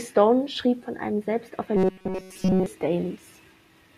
Stone schrieb von einem „selbst auferlegten Exil“ Staleys.